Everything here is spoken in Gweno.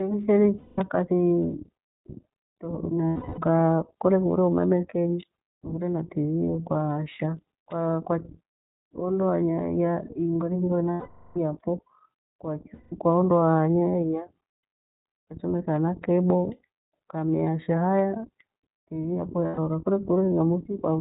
Televeshini ichihira kathi kole kure umeme kenyi kure na tivii kwaasha iho kwaondoa nyaya iungashirwe hena yafo kwaondoa Nyaya iya kwachomeka hena cable ukamiasha haya tivii yafo yarera kole kwie king amuthi